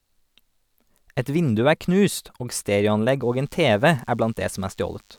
Et vindu er knust, og stereoanlegg og en tv er blant det som er stjålet.